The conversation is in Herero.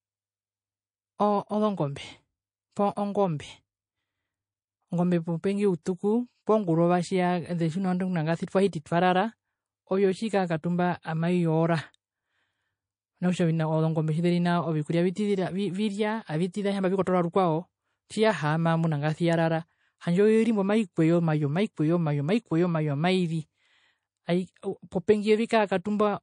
ozongombe poo ongombe ongombe popengi utuku ete twahiti twarara oyo otjikara katumba amaiyoora mena rokutja ozongombe tjizeri nao ovikuria viria tjazumbo aikotoora rukwao tjihaama tjimonangarasi yarara handje oyo irimbo maikweye omayo maikweye omayo maikweye omayo mairi aii oo popengi ovyo vikara katumba